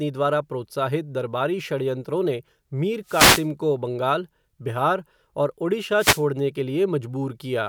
द्वारा प्रोत्साहित दरबारी षड्यंत्रों ने मीर कासिम को बंगाल, बिहार और ओडिशा छोड़ने के लिए मजबूर किया।